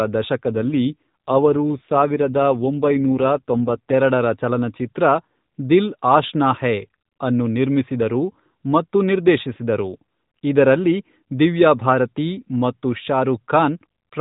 ದಶಕದಲ್ಲಿ, ಅವರು ಸಾವಿರದ ಒಂಬೈನೂರ ತೊಂಬತ್ತೆರೆಡರ ಚಲನಚಿತ್ರ, ದಿಲ್ ಆಶ್ನಾ ಹೈ, ಅನ್ನು ನಿರ್ಮಿಸಿದರು ಮತ್ತು ನಿರ್ದೇಶಿಸಿದರು, ಇದರಲ್ಲಿ ದಿವ್ಯಾ ಭಾರತಿ ಮತ್ತು ಶಾರುಖ್ ಖಾನ್